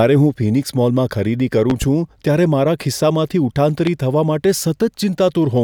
જ્યારે હું ફિનિક્સ મોલમાં ખરીદી કરું છું, ત્યારે મારા ખિસ્સામાંથી ઉઠાંતરી થવા માટે સતત ચિંતાતુર હોઉં